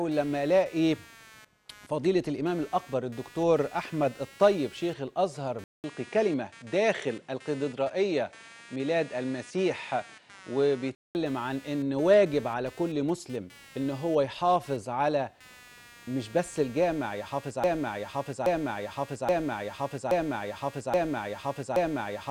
لما ألاقي فضيلة الإمام الأكبر الدكتور أحمد الطيب شيخ الأزهر بيلقي كلمة داخل الكاتدرائية ميلاد المسيح وبيتكلم عن ان واجب على كل مسلم ان هو يحافظ على مش بس الجامع يحافظ على